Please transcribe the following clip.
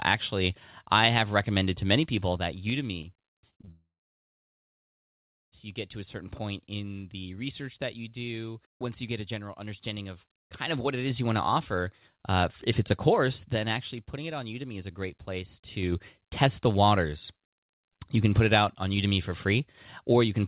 actually, I have recommended to many people that Udemy be once you get to a certain point in the research that you do, once you get a general understanding of kind of what it is you want to offer, uh, if it's a course, then actually putting it on Udemy is a great place to test the waters. You can put it out on Udemy for free, or you can